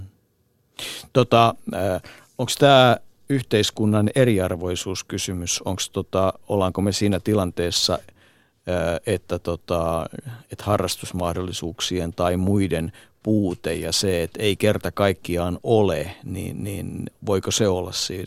Tota, äh, onko tämä yhteiskunnan eriarvoisuuskysymys, onko tota, ollaanko me siinä tilanteessa – että, tota, että harrastusmahdollisuuksien tai muiden puute ja se, että ei kerta kaikkiaan ole, niin, niin voiko se olla